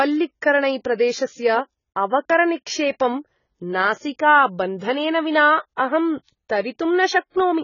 पळ्ळिकरनैप्रदेशस्य अवकरनिक्षेपं नासिकाबन्धनेन विना अहं तरितुं न शक्नोमि।